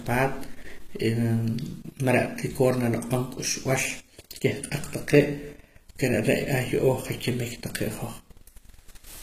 paat man re'ta rikoor naloq'om k'uxb'al keh q'aq taqee' ke re're' ahyo'ooj qakimik taqee' hoj